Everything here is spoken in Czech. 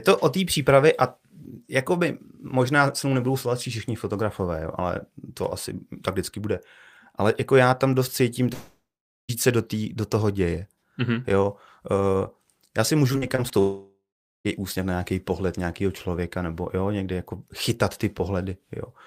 to o té přípravě a jakoby, možná se mnou nebudou sladší všichni fotografové, jo, ale to asi tak vždycky bude. Ale jako já tam dost cítím to, vžít se do, tý, do toho děje. Mm-hmm. Jo, uh, já si můžu někam stoupnout úsměv, na nějaký pohled nějakého člověka, nebo jo, někde jako chytat ty pohledy, jo.